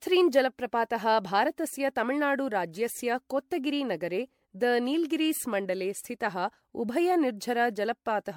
Catherine जलप्रपातः भारतस्य तमिळनाडु राज्यस्य कोत्तगिरि नगरे, द नीलगिरिस् मण्डले स्थितः उभय निर्झर जलपातः